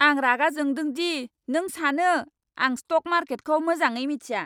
आं रागा जोंदों दि नों सानो आं स्टक मार्केटखौ मोजाङै मिथिया।